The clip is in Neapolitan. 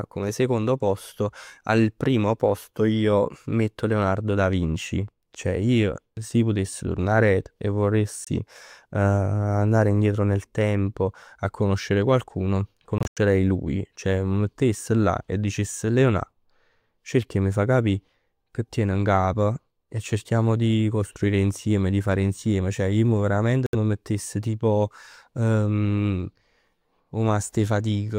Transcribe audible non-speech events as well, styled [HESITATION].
al secondo posto, al primo posto io metto Leonardo da Vinci. Ceh io si putess turnà aret e volessi [HESITATION] andare indietro nel tempo e conoscere qualcuno, conoscerei lui, cioè m' mettess là e dicess Leonà cerc 'e m' fa capì che tien ngap e cerchiamo di costruire e di fare insieme. Ceh ij verament m' mettess tipo [HESITATION] 'o mast 'e fatic.